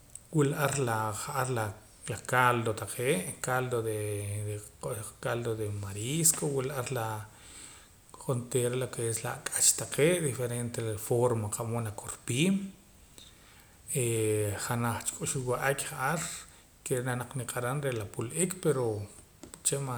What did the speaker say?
wula ar la ja'ar la caldo taqee' caldo de qa'b'eh la caldo de marisco wila ar la jonteera lo ke es la ak'ach taqee' diferente la forma qa'mood nakorpiim janaj cha k'uxb'al ja'ar ke naq niq'aram re' la pul'ik pero wuche'